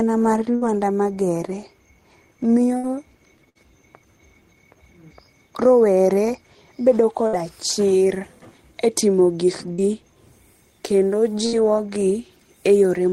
mar Lwanda Magere miyo rowere bedo koda chir e timo gik gi kendo jiwo gi e yore